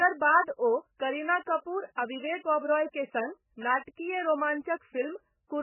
बाद ओ करीना कपूर आ विवेक ओबेरॉय के सङ्ग नाटकीय रोमाञ्चक फिल्म